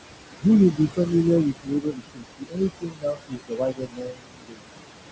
he will be familiar with labour issues the only thing now is the wider mandate